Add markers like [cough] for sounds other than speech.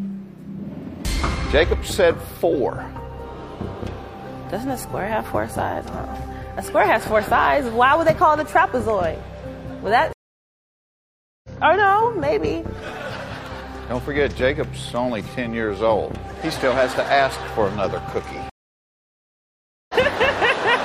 Jacob said four. Doesn't a square have four sides? A square has four sides. Why would they call it a trapezoid? Well, that, Or oh, no, maybe. Don't forget, Jacob's only 10 years old. He still has to ask for another cookie. [laughs]